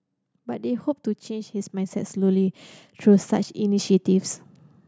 but they hope to change his mindset slowly through such initiatives